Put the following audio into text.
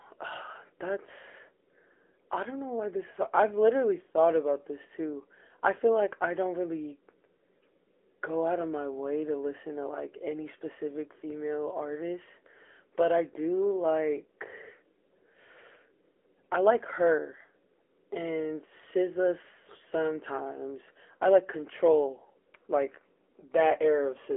That's I don't know why this is so, I've literally thought about this too. I feel like I don't really go out of my way to listen to like any specific female artist, but I do like I like her and SZA sometimes. I like Control, like that era of